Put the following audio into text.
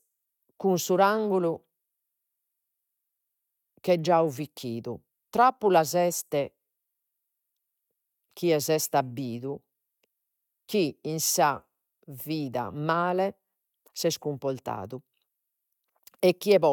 cun su rangulu che giau ficchidu. Trappulas est chie si est abbidu, chi in sa vida male si est cumportadu, e chie